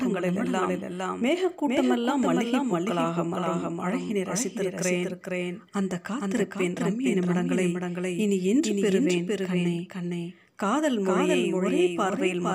நிமிடங்களிலெல்லாம் மேகக்கூட்டமெல்லாம் மல்லிகை பூக்களாக மாறும் அழகினை ரசித்திருக்கிறேன் அந்த காத்திருப்பேன் ரம்ய நிமிடங்களை இனி என்று பெறுவேன் கண்ணே காதல் மொழியை ஒரே